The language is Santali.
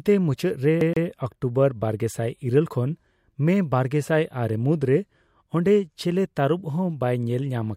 ᱢᱩᱪᱟᱹᱫ ᱨᱮ, ᱚᱠᱴᱳᱵᱚᱨ ᱵᱟᱨᱜᱮᱥᱟᱭ ᱤᱨᱟᱹᱞ ᱠᱷᱚᱱ ᱢᱮ ᱵᱟᱨᱜᱮᱥᱟᱭ ᱟᱨᱮ ᱢᱩᱫᱽ ᱨᱮ ᱚᱸᱰᱮ ᱪᱮᱞᱮ ᱛᱟᱨᱩᱵᱽ ᱦᱚᱸ ᱵᱟᱭ ᱧᱮᱞᱧᱟᱢ